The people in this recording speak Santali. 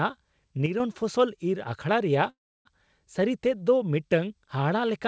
ᱟᱱᱟᱜ ᱱᱤᱨᱚᱱ ᱯᱷᱚᱥᱚᱞ ᱤᱨ ᱟᱠᱷᱲᱟ ᱨᱮᱭᱟᱜ ᱥᱟᱹᱨᱤᱛᱮᱫ ᱫᱚ ᱢᱤᱫᱴᱟᱝ ᱦᱟᱦᱟᱲᱟᱜ ᱞᱮᱠᱟᱱ